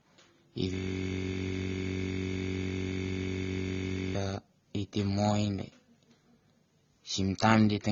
i i te mo in. Sim taim di te